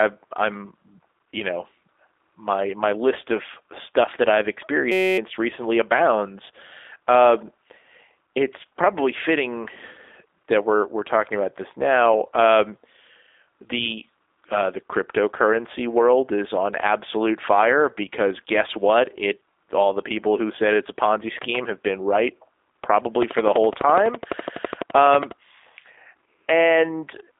i I'm you know my my list of stuff that I've experienced recently abounds. Um, it's probably fitting that we're we're talking about this now. Um, the uh, the cryptocurrency world is on absolute fire because guess what? It all the people who said it's a Ponzi scheme have been right probably for the whole time. Um, and